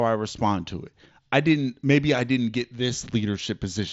I respond to it. I didn't maybe I didn't get this leadership position.